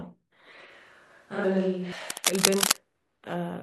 أنا إن ال- البنت آه،